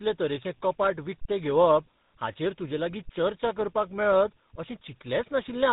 तरेचें कपाट विकतें घेवप हाचेर तुजेलागीं चर्चा करपाक मेळत अशें चिंतलेंच नाशिल्लें